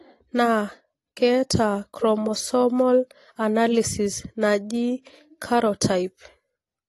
na keeta Chromosomal analysis najii karyotype.